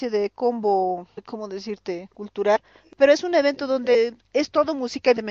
de combo, sé cómo decirte, cultural, pero es un evento donde es todo música